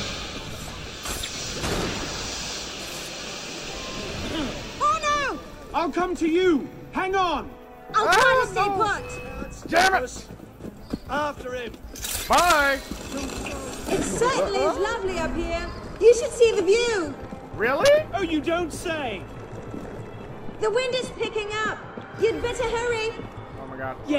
Oh no! I'll come to you. Hang on. I'll try to oh, stay put. Damn it! After him. Bye. It certainly is lovely up here. You should see the view. Really? Oh, you don't say. The wind is picking up. You'd better hurry. Oh my god.